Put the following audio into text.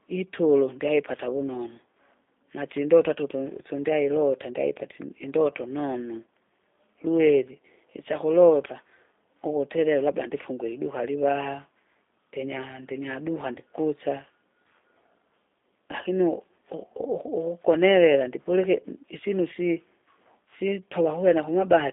itulo ndyaipata vunonu, nasindotwa atatu usundya ilota ndyaipati indoto indoto nono. lweri, isyakulota, ukutele labda ndufungwe liduka livaha, ndinya ndinya duka ndikusa. Lakini uhu- u- u- uhu- uhukonelela isyinu sii- sitova kukenya kumabati